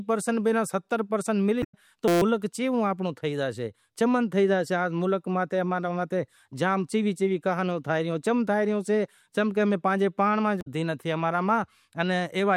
وری بھنڈارو کری۔ ورے مندر میں تھاپنا کراسیئاں۔ ای ہمارو سئے کرشن بھگوان رو موٹو، کرشنا جنم اسٹمی اماں میں موٹاں میں موٹو تہوار جیکو سئہ کرشنا جنم اسٹمی سئے پسے رام پرچار سے، جے ماتا کنبھ رو میڑو لاگیو۔ کنبھ رو میڑو، گنگا جمنا سرسوتی ترنڑے ندیوں ماہ لاگتو سئہ۔ گنگا جمنا سرسوتی جیکو ترنڑے ندیوں نیکریوں سے۔ ای پانڑی جھیلا میں ای سے کہ اماں میں